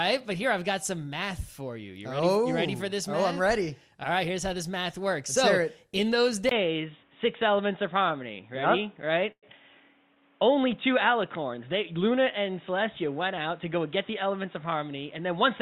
right? But here I've got some math for you. You ready? Oh. you ready for this oh, math? Oh, I'm ready. All right, here's how this math works. Let's hear so it. in those days, six elements of harmony. Ready? Right? only two alicorns. They Luna and Celestia went out to go get the elements of harmony, and then once they had them,